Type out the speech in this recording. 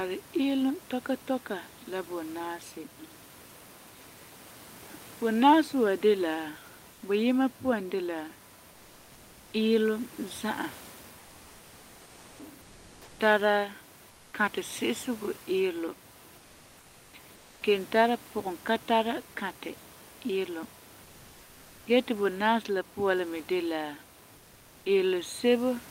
tari iilum tɔka tɔka la bunaasi. Bunaasi wa de la, buyima puan de la: Iilum za'a, tara kãtɛ si'isegɔ iilum, kelum tara pugum ka tara kãtɛ iilum gee ti bunaasi la me puan de la iilum sebo